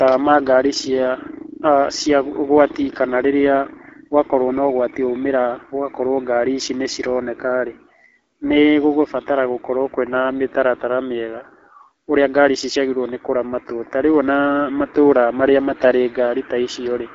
ta ma ngari cia ũgwati kana rĩrĩa gwakorũo na ũgwati woimĩra gũgakorũo ngari ici nĩ cironeka rĩ, nĩ gũgũbatara gũkorũo kwĩna mĩtaratara mĩega ũrĩa ngari ici ciagĩrĩirũo nĩ kũramatwo. Ta rĩu ona matũra marĩa matarĩ ngari ta icio rĩ,